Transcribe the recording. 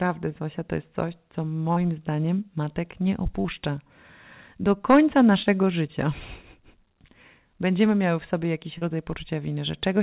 naprawdę, Zosia, to jest coś, co moim zdaniem matek nie opuszcza do końca naszego życia będziemy miały w sobie jakiś rodzaj poczucia winy, że czegoś